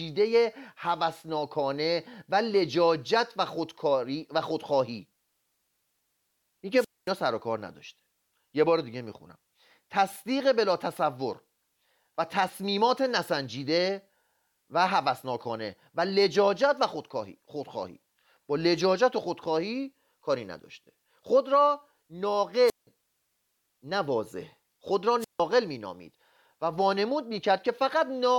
هوسناکانه و لجاجت و خودکاری و خودخواهی میگه سر و کار نداشته یه بار دیگه میخونم تصدیق بلا تصور و تصمیمات نسنجیده و هوسناکانه و لجاجت و خودخواهی خودخواهی با لجاجت و خودخواهی کاری نداشته خود را ناقل نه خود را ناقل مینامید و وانمود کرد که فقط ناقل